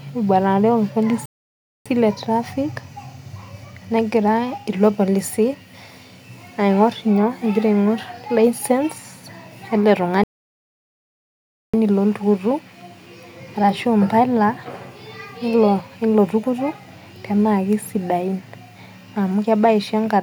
eboitare orpolise le traffic negira ilo polisi aingor nyoo ele tungani loltukutuk arashu mbala naa kesidain amu kebaya oshi enkata